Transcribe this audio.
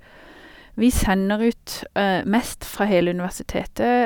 Vi sender ut mest fra hele universitetet.